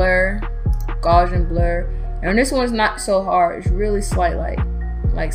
Blur, Gaussian blur. And this one's not so hard, it's really slight light like